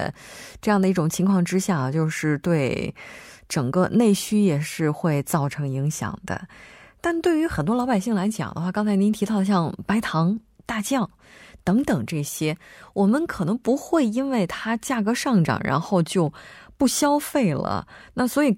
这样的一种情况之下，就是对整个内需也是会造成影响的。但对于很多老百姓来讲的话，刚才您提到的像白糖、大酱等等这些，我们可能不会因为它价格上涨，然后就。不消费了，那所以